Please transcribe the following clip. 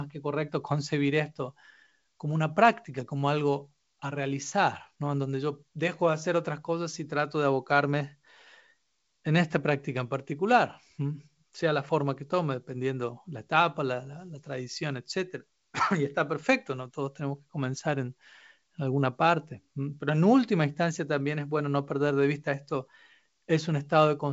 que correcto concebir esto como una práctica, como algo a realizar, ¿no? En donde yo dejo de hacer otras cosas y trato de abocarme en esta práctica en particular, sea la forma que tome, dependiendo la etapa, la, tradición, etc. y está perfecto, ¿no? Todos tenemos que comenzar en, alguna parte. Pero en última instancia también es bueno no perder de vista esto, es un estado de